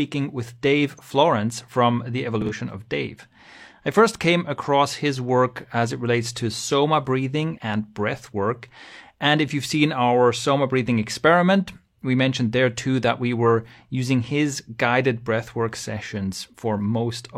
speaking with Dave Florence from The Evolution of Dave. I first came across his work as it relates to soma breathing and breath work. And if you've seen our soma breathing experiment, we mentioned there too that we were using his guided breathwork sessions for most